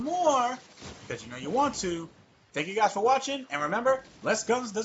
more, because you know you want to. Thank you guys for watching, and remember, less guns doesn't